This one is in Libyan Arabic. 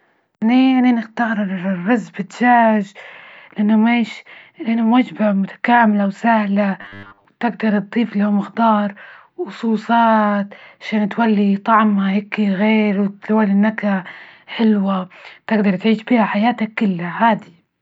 إنى نختار الرز بالدجاج لأنه وج- لأنه وجبة متكاملة وسهلة، وتدر تضيف لهم خضار وصوصات، شن تولي طعمها هيكي غير، وتدوق نكهة حلوة تجدر تعيش بيها حياتك كلها عادي.